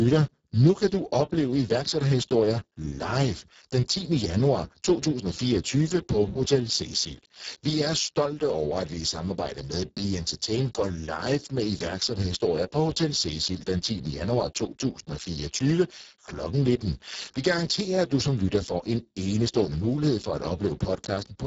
lytter, nu kan du opleve iværksætterhistorier live den 10. januar 2024 på Hotel Cecil. Vi er stolte over, at vi i samarbejde med Be Entertain går live med iværksætterhistorier på Hotel Cecil den 10. januar 2024 kl. 19. Vi garanterer, at du som lytter får en enestående mulighed for at opleve podcasten på